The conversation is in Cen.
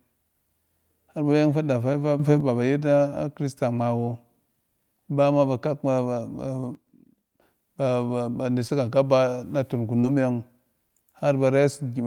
Har ba yɔng fɛ da fɛ-fɛ b aba yet a krista ngma awo, iba ma bakak b aba-ba-ba nesek a gap ba naton kunom e ɔng har ba rɛs ba